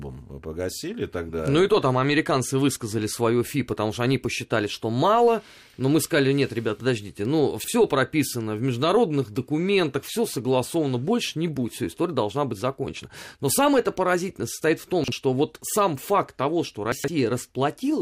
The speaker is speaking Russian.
клубам погасили тогда. Ну и то там американцы высказали свою фи, потому что они посчитали, что мало, но мы сказали, нет, ребят, подождите, ну все прописано в международных документах, все согласовано, больше не будет, все, история должна быть закончена. Но самое это поразительное состоит в том, что вот сам факт того, что Россия расплатилась,